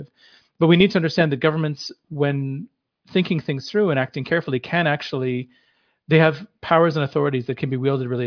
But we need to understand that governments, when thinking things through and acting carefully, can actually they have powers and authorities that can be wielded really